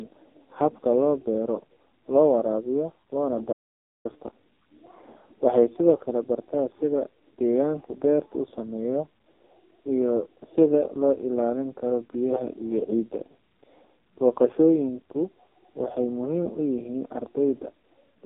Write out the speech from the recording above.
habka loo beero, loo waraabiyo, loona dhirta. Waxay sidoo kale bartaan sida deegaanka beertu u saameeyo, iyo sida loo ilaalin karo biyaha iyo ciidda. Booqashooyinku waxay muhiim u yihiin ardayda,